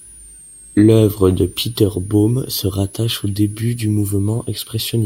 L'œuvre de Peter Baum se rattache aux débuts du mouvement expressionniste.